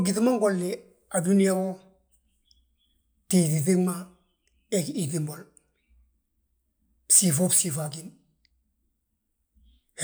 gyíŧi ma ngolina a dúniyaa, a dúniyaa wo btíiti ŧiŋ ma, he gí yíŧimbol, síifa siifo agín, he